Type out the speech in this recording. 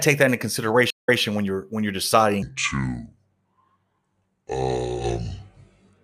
take that into consideration when you're when you're deciding to um,